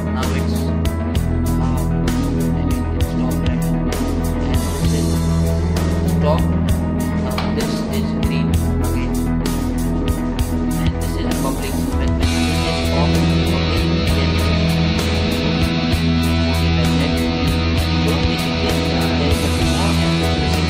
now it's uh, I mean it's stop right and this is stop